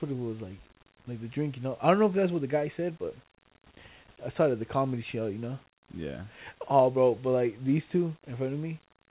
what it was like, like the drink. You know, I don't know if that's what the guy said, but I saw it at the comedy show. You know. Yeah. Oh, bro, but like these two in front of me,